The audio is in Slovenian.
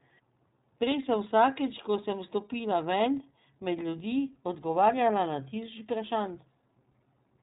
Prej sem vsakič, ko sem stopila ven, med ljudi, odgovarjala na tisoče vprašanj.